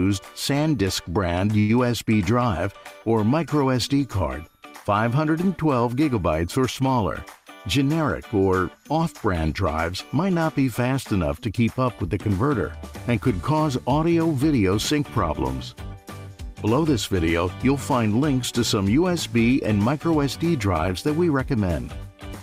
SanDisk brand USB drive or microSD card, 512 gigabytes or smaller. Generic or off-brand drives might not be fast enough to keep up with the converter and could cause audio-video sync problems. Below this video, you'll find links to some USB and microSD drives that we recommend.